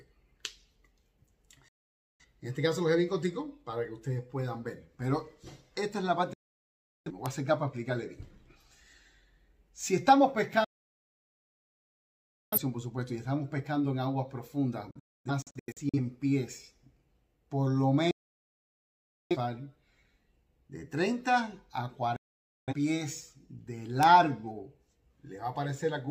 En este caso lo dejé bien para que ustedes puedan ver. Pero esta es la parte me voy a acercar para explicarle bien. Si estamos pescando embarcación por supuesto, y estamos pescando en aguas profundas de más de 100 pies, por lo menos usar de 30 a 40 pies de largo. Le va a parecer a